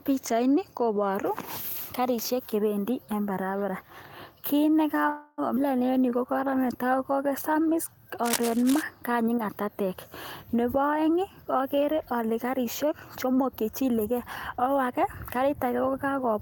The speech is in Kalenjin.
pichaini kobooru garisiek chebendii en barabara. Kit nekakomilan en ireyu ko korong netai kosamis, oret mas, kanyii ngatatek. Nebo oeng agere ale garisiek somok chechilege. Ako age kokabuut